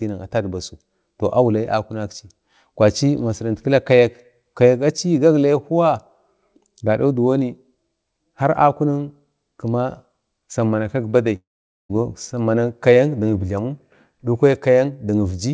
atabasu toh Aulai akunanchi, kwari masirinitkila kayak, kayak achi gagalayak huwa gadodigoni har akunik kima sammana kak badai yagdo sammana kayak dik ibjlim kon kayak dik ivji